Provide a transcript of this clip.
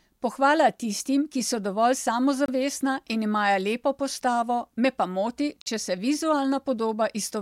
Pohvala tistim, ki so dovolj samozavestna in imajo lepo postavo, me pa moti, če se vizualna podoba